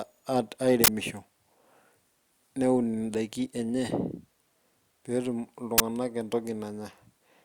airemisho neun indaiki enye peetum iltung'anak entoki nanya